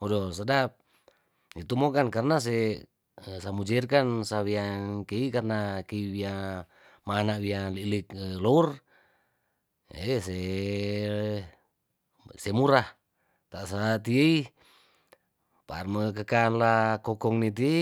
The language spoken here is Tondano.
odoh sedap ni tumokan karna se sa mujair kan sawiangkei karna keiwian manawia lilik lour ehh see semurah tasalah ti'i paarme keean la kokong niti